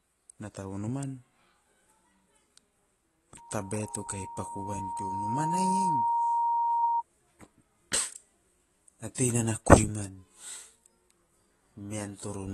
Tabe to kah8i paku van teo nomana iei na tei nana kuriman, ean toro